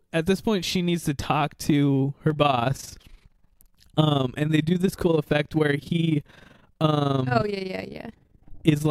at this point, she needs to talk to her boss, um, and they do this cool effect where he, um, oh yeah, yeah, yeah, is